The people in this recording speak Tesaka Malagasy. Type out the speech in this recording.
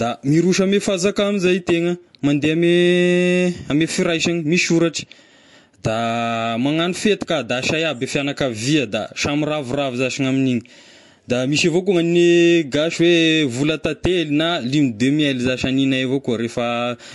da miroso ame fanzaka ame izay e tegna, mandeha ame amy firaisagny misoratry, da magnano fety ka da asay aby e fiagnakavia da samy ravoravo zashy ny amin'igny, da misy avao koa ny gasy hoe vola tantely na lune de miel zashy haninay avao koa rehefa